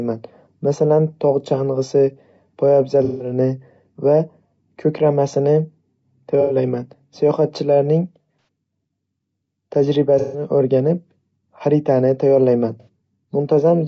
masalan, tog' chang'isi poyabzallarini va ko'kramasini tayyorlayman. Sayohatchilarning tajribasini o‘rganib, xaritani tayyorlayman. Muntazam